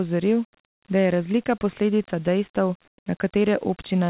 opozoril, da je razlika posledica dejstev, na katere občina